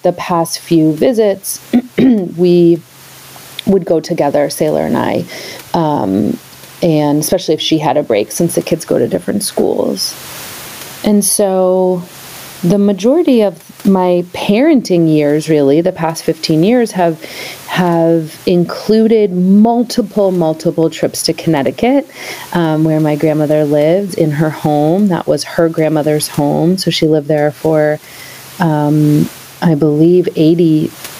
the past few visits, we would go together, Sailor and I. Um, and especially if she had a break, since the kids go to different schools. And so the majority of my parenting years, really, the past 15 years, have have included multiple, multiple trips to Connecticut, um, where my grandmother lived in her home. That was her grandmother's home. So she lived there for, um, I believe, 80